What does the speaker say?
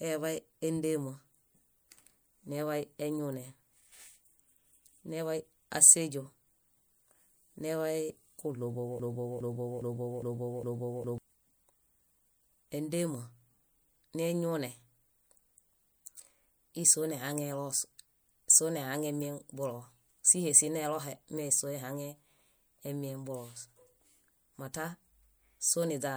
eḃay éndema, neḃay eñune, neḃay áseźo, neḃay kuɭoḃoḃo, Éndema ni eñune íi sonehaŋeloos, sonehaŋemieŋ buloos. Síihe sinelohe me soihaŋemiembuloos mata soniźa